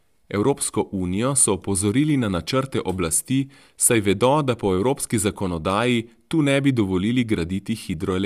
Evropsko unijo so opozorili na načrte oblasti, saj vedo, da po evropski zakonodaji tu ne bi dovolili graditi